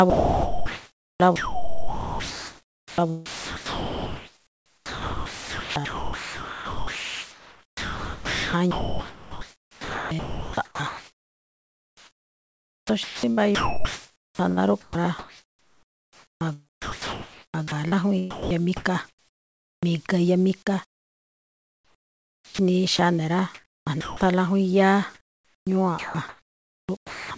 awúun ne̱, clavo dí na̱gu̱ma gu̱nitsu, clavo rúꞌkho̱ ma̱te̱ awúun ne̱, ma̱ga̱jnáa rúꞌkho̱ ma̱xa̱a rúꞌkho̱ ma̱janáá xa̱bo̱ ma̱ga̱a̱n tsí najáñuu, na- naꞌne nda̱ta̱ꞌa̱. Ndo̱ó xí tsímbáyúu thana rúꞌkho̱ rá, ma̱go̱o̱, ste̱e̱, ma̱ga̱a̱n lájwíin iya mika, mika iya mika. Xí nixa̱a ne̱ rá ma̱jno̱ꞌ tháan lájwíin yáá, ñúú a̱ꞌma, rúꞌkho̱ ma̱jno̱ꞌ